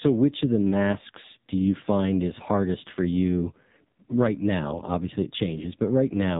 So, which of the masks do you find is hardest for you right now? Obviously, it changes, but right now,